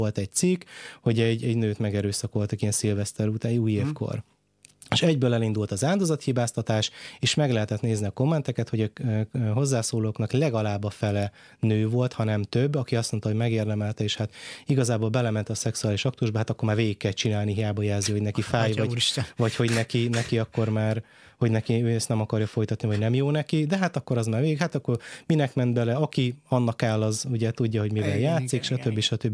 volt egy cikk, hogy egy, egy nőt megerőszakoltak ilyen szilveszter után, új mhm. évkor. Mm és egyből elindult az áldozathibáztatás, és meg lehetett nézni a kommenteket, hogy a hozzászólóknak legalább a fele nő volt, hanem több, aki azt mondta, hogy megérdemelte, és hát igazából belement a szexuális aktusba, hát akkor már végig kell csinálni, hiába jelzi, hogy neki fáj, vagy, vagy hogy neki, neki akkor már, hogy neki ő ezt nem akarja folytatni, vagy nem jó neki, de hát akkor az már vég, hát akkor minek ment bele, aki annak áll, az ugye tudja, hogy mivel játszik, igen, stb. Igen. stb.